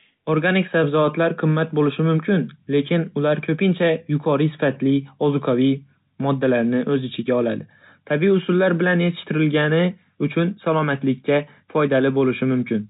Organik sabzavotlar qimmat bo'lishi mumkin, lekin ular ko'pincha yuqori sifatli ozuqaviy moddalarni o'z ichiga oladi. Tabiiy usullar bilan yetishtirilgani uchun salomatlikka foydali bo'lishi mumkin.